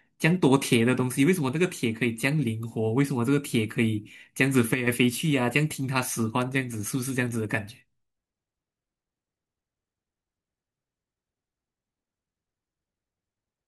这样多铁的东西，为什么这个铁可以这样灵活？为什么这个铁可以这样子飞来飞去呀、这样听他使唤，这样子是不是这样子的感觉？